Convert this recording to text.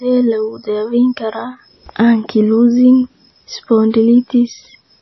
Sidee lagu daweyn karaa ankylosing spondylitis?